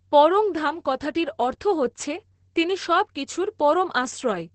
পর্ং ধাম কথাটির অর্থ হচ্ছে তিনি সব কিছুর পরম আশ্রয়।